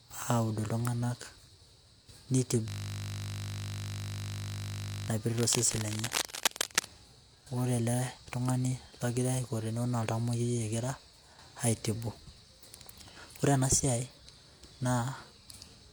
aud ltunganak nitini naipirta osesen lenye ore ele tungani ma oltamoyiai egira aitini ore enasiai nakesidai